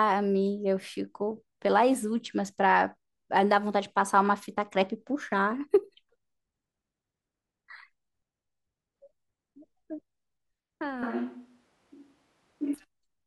ah, amiga, eu fico pelas últimas pra ah, dar vontade de passar uma fita crepe e puxar. Ah,